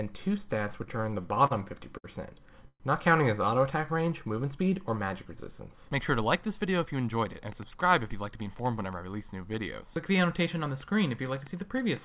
and 2 stats which are in the bottom 50% not counting his auto attack range, movement speed, or magic resistance. Make sure to like this video if you enjoyed it, and subscribe if you'd like to be informed whenever I release new videos. Click the annotation on the screen if you'd like to see the previous LoL Math